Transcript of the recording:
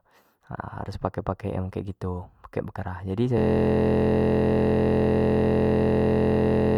harus pake-pake yang kek gitu, pake bekerah, jadi